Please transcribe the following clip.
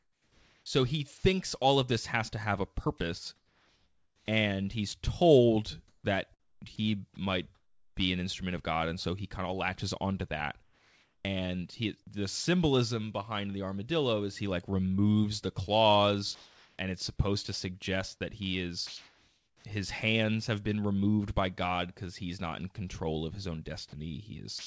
So he thinks all of this has to have a purpose and he's told that he might be an instrument of God, and so he kind of latches onto that. And he, the symbolism behind the armadillo is he like removes the claws, and it's supposed to suggest that he is his hands have been removed by God because he's not in control of his own destiny. He is